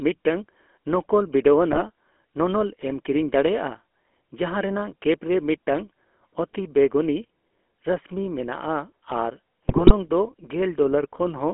ᱢᱤᱫᱴᱟᱝ ᱱᱚᱠᱚᱞ ᱵᱤᱰᱟᱹᱣᱟᱱᱟᱜ ᱱᱚᱱᱚᱞ ᱮᱢ ᱠᱤᱨᱤᱧ ᱫᱟᱲᱮᱭᱟᱜᱼᱟ ᱡᱟᱦᱟᱸ ᱨᱮᱱᱟᱜ ᱠᱮᱯ ᱨᱮ ᱢᱤᱫᱴᱟᱝ ᱚᱛᱤᱵᱮᱜᱩᱱᱤ ᱨᱚᱥᱢᱤ ᱢᱮᱱᱟᱜᱼᱟ ᱟᱨ ᱜᱚᱱᱚᱝ ᱫᱚ ᱜᱮᱞ ᱰᱚᱞᱟᱨ ᱠᱷᱚᱱ ᱦᱚᱸ